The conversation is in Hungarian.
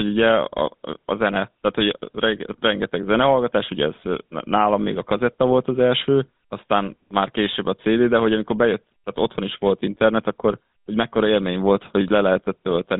hogy ugye a, a zene, tehát hogy re, rengeteg zenehallgatás, ugye ez nálam még a kazetta volt az első, aztán már később a CD, de hogy amikor bejött, tehát otthon is volt internet, akkor hogy mekkora élmény volt, hogy le lehetett tölteni